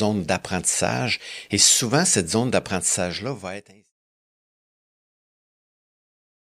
zone d'apprentissage. Et souvent, cette zone d'apprentissage-là va être inscrite à l'intérieur de notre inconscient dans